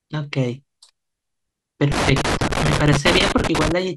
Ok, perfecto. Me parece bien porque igual allí